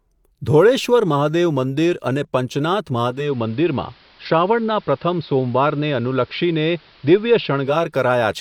ધોળેશ્વર મહાદેવ મંદિર અને પંચનાથ મહાદેવ મંદિરમાં, શ્રાવણના પ્રથમ સોમવારને, અનુલક્ષીને દિવ્ય શણગાર કરાયા